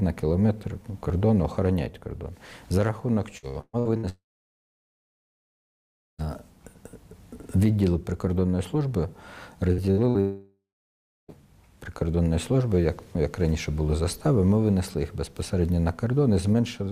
на кілометр кордону охороняють кордон. За рахунок чого? Ми винесли відділи прикордонної служби розділили прикордонної служби, як як раніше були застави, ми винесли їх безпосередньо на кордон і зменшили